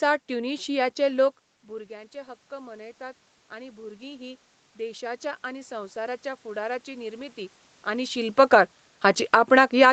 ट्युनिशियाचे लोक भुरग्यांचे हक्क मनयतात आनी भुरगीं हीं देशाच्या आनी संवसाराच्या फुडाराचीं निर्मातीं आनी शिल्पकार हाची आपणाक याद